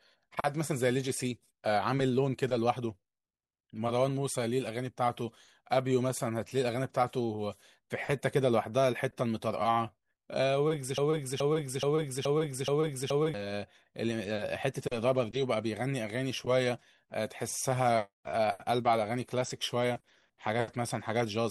حد مثلا زي ليجي سي آه، عامل لون كده لوحده مروان موسى ليه الاغاني بتاعته ابيو مثلا هتلاقي الاغاني بتاعته في حته كده لوحدها الحته المطرقعه آه ويجز ال- اللي آه، حته الرابر دي وبقى بيغني اغاني شويه آه تحسها آه قلب على اغاني كلاسيك شويه حاجات مثلا حاجات جاز